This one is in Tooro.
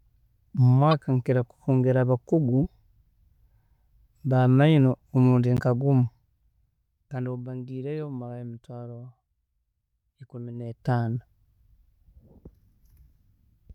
Mumwaaka nkira kubungira abakugu omurundi nkagumu kandi obu mba ngiireyo mbaha emitwaaro ikumu n'etaano.